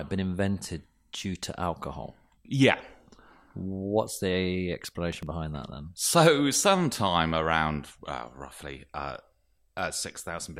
have been invented due to alcohol. Yeah. What's the explanation behind that then? So, sometime around uh, roughly uh, uh, 6000